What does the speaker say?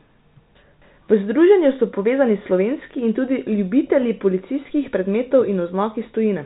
V združenju so povezani slovenski in tudi ljubitelji policijskih predmetov in oznak iz tujine.